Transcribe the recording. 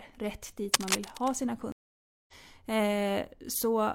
rätt dit man vill ha sina kunder. Eh, så